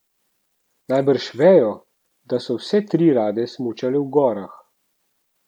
Najbrž vejo, da so vse tri rade smučale v gorah.